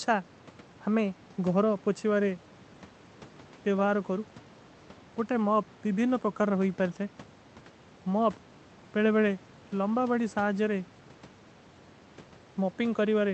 ହମେଂ ଗୋହରୋ ପୋଚ୍ଚୀ ଵାରେ ଵିଵାରୋ କରୂ। କୋଟେ ମପ ଭୀଭୀନ ପକର ହୋଈ ପାର ଥେ ମପ ବେଡେ ବେଡେ ଲଂବା। ବଡୀ ସହାଜ ଵାରେ ମପିଂଗ କରୀ ଵାରେ